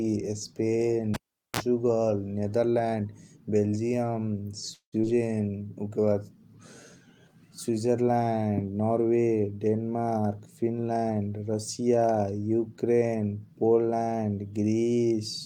Spain, Portugal, Netherland, Belgium, Sweden उके बाद Switzerland, Norway, Denmark, Finland, Russia, Ukraine, Poland, grease,